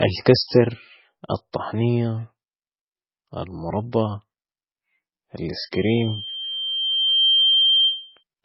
الكستر، الطحنية ، المربي ، الاسكريم